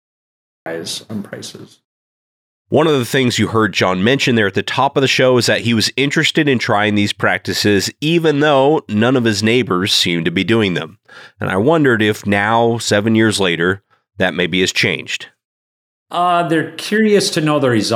wise on prices. One of the things you heard John mention there at the top of the show is that he was interested in trying these practices, even though none of his neighbors seemed to be doing them. And I wondered if now, seven years later, that maybe has changed. Uh, they're curious to know the